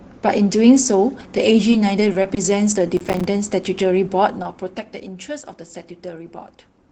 but in doing so the A G neither represents the defendant statutory board nor protects the interests of the statutory board